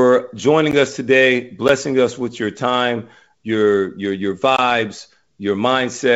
for joining us today, blessing us with your time, your your your vibes, your mindset,